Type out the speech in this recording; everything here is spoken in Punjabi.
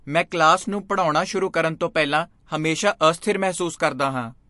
ਮੈਂ ਕਲਾਸ ਨੂੰ ਪੜ੍ਹਾਉਣਾ ਸ਼ੁਰੂ ਕਰਨ ਤੋਂ ਪਹਿਲਾਂ ਹਮੇਸ਼ਾਂ ਅਸਥਿਰ ਮਹਿਸੂਸ ਕਰਦਾ ਹਾਂ।